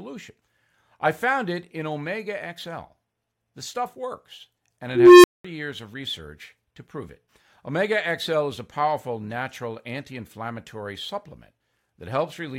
solution. I found it in Omega XL. The stuff works, and it years of research to prove it. Omega XL is a powerful natural anti inflammatory supplement that helps relieve